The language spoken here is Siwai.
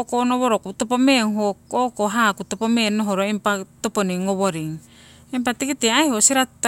o'konoworoku topo meng ho o'ko haku topo meng noro impa toponing ngoworing, impa tikite aii ho sira